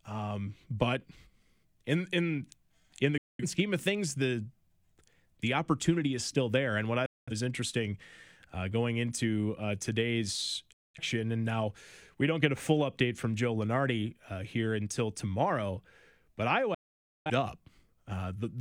Um, but in in in the scheme of things, the the opportunity is still there. And what I was interesting uh, going into uh, today's action, and now we don't get a full update from Joe Lunardi uh, here until tomorrow, but Iowa up. Uh, the, the